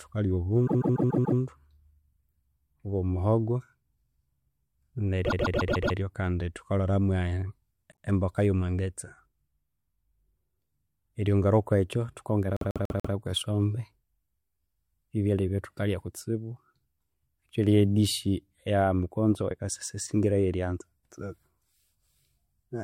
thukalhya obundu obo muhogo neryo kandi thukalhiramu emboka eyo mwa ngetse, eryongera okwekyo thukongera kwe esombe byebyalha ebyathukalhya actually ye dish eyo omukonzo asingireyo eryanza kutsibu.